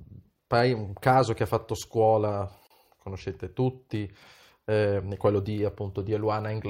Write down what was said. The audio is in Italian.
un caso che ha fatto scuola, conoscete tutti, ehm, è quello di appunto di Eluana